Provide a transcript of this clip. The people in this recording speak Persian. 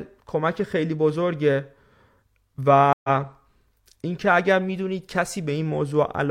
کمک خیلی بزرگه و اینکه اگر میدونید کسی به این موضوع